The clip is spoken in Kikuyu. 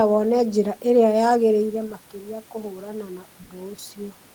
wone njĩra ĩrĩa yagĩrĩire makĩria kũhũrana na ũndũ ũcio